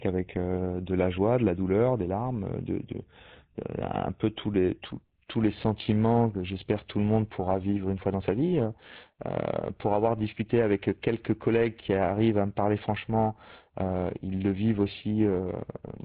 avec euh, de la joie, de la douleur, des larmes, de, un peu tous les tout, tous les sentiments que j'espère tout le monde pourra vivre une fois dans sa vie. Euh, pour avoir discuté avec quelques collègues qui arrivent à me parler franchement, euh, ils le vivent aussi euh,